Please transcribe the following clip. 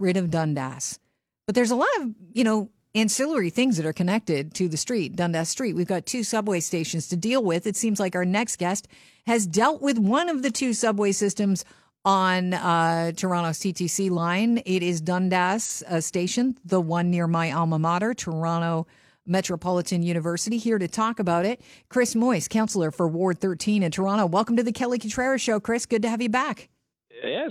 rid of Dundas. But there's a lot of, you know, ancillary things that are connected to the street, Dundas Street. We've got two subway stations to deal with. It seems like our next guest has dealt with one of the two subway systems on uh, Toronto's TTC line. It is Dundas uh, Station, the one near my alma mater, Toronto Metropolitan University. Here to talk about it, Chris Moise, counselor for Ward 13 in Toronto. Welcome to the Kelly Cutrara Show, Chris. Good to have you back. Yeah, it's